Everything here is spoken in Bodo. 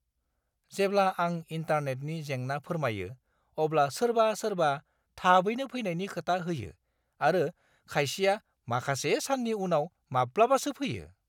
जेब्ला आं इन्टारनेटनि जेंना फोरमायो अब्ला सोरबा-सोरबा थाबैनो फैनायनि खोथा होयो आरो खायसेआ माखासे साननि उनाव माब्लाबासो फैयो।